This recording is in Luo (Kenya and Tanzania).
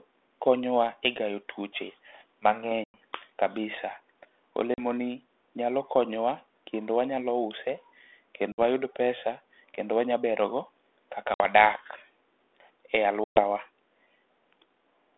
konyowa e gayo tuoche mang'eny kabisa olemo ni nyalo konyowa kendo wanyalo use kendo wayud pesa kendo wanya bero wa kaka wadak e aluorawa